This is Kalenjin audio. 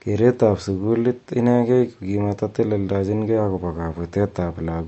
Keret ap sukul inekei ko kimatatelelchinkei akopo kaputet ap lagok